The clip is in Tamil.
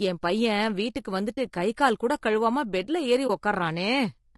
என் பையன் வீட்டுக்கு வந்துட்டு கை கால் கூட கழுவாம பெட்ல ஏறி உக்காருறானே.